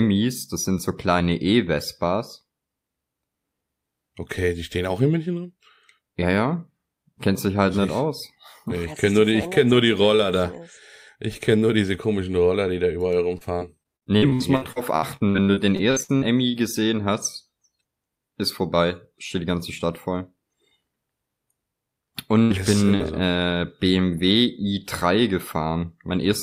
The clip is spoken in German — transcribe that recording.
Emmys. Das sind so kleine E-Vespas. Okay, die stehen auch in München rum? Ja, ja. Kennst dich halt ich, nicht aus. Nee, ich kenne nur, die, ich kenn nur die Roller da. Ich kenne nur diese komischen Roller, die da überall rumfahren. Nee, muss man drauf achten. Wenn du den ersten Emmy gesehen hast, ist vorbei, steht die ganze Stadt voll. Und ich ist bin so. äh, BMW i3 gefahren. Mein erstes